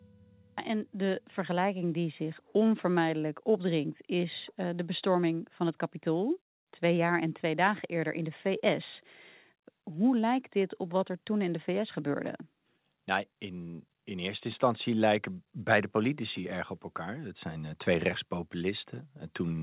En de vergelijking die zich onvermijdelijk opdringt is eh, de bestorming van het Capitool. Twee jaar en twee dagen eerder in de VS. Hoe lijkt dit op wat er toen in de VS gebeurde? Nou, in, in eerste instantie lijken beide politici erg op elkaar. Dat zijn eh, twee rechtspopulisten. En toen